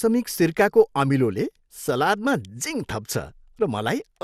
सिरकाको अमिलोले सलादमा जिङ थप्छ र मलाई